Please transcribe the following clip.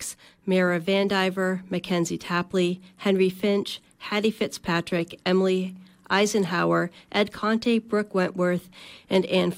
Mara Vandiver, Mackenzie Tapley, Henry Finch, Hattie Fitzpatrick, Emily Eisenhower, Ed Conte, Brooke Wentworth, and Anne